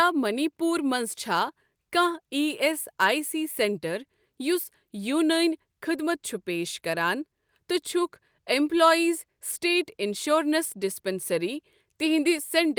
money پوٗر منٛز چھا کانٛہہ E S I C centre یُس یوٗنٲنی خدمت چھ پیش کران تہٕ چھکھ ایٚمپلایزسٕٹیٹ اِنشورَنس ڈِسپیٚنٛسرٛی تِہنٛدِ سینٹر